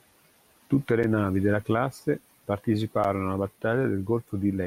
Tutta le navi della classe parteciparono alla battaglia del Golfo di